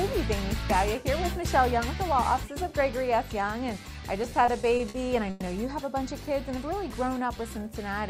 Movie Amy Scalia here with Michelle Young with the Law Offices of Gregory F. Young. And I just had a baby, and I know you have a bunch of kids and have really grown up with Cincinnati.